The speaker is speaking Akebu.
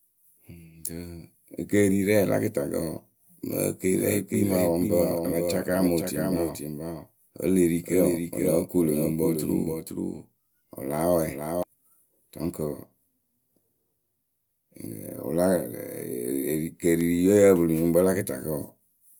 Ekeerirɛɛyǝ la kɨtakǝ wǝǝ mɨ ekeerirɛ yɨ kpii mɨ apɔŋpǝ a la caka mɨ otuyǝ ŋpa wǝǝ Vǝ́ e l ri ke wǝǝ wɨ lóo kuŋ lo nyuŋkpǝ oturu wɨ láa wɛɛ donc ekeeririyǝ we yǝ́ǝ pɨlɨ nyuŋkpǝ la kɨtakǝ wǝǝ